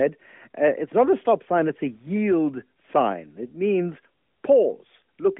Uh, it's not a stop sign. It's a yield sign. It means pause, look